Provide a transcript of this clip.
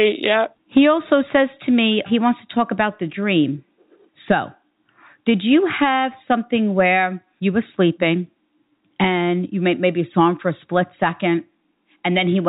wait. Yeah. He also says to me he wants to talk about the dream. So, did you have something where you were sleeping and you maybe saw him for a split second and then he went